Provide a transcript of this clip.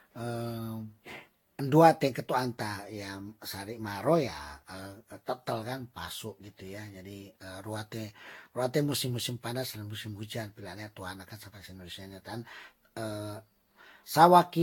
dua te katu an ta sa ri maro ya, te'tel kan, pasu gitu ya jadi rua te, rua te musim- musim panas musim hujan pilane tuana kan sawaki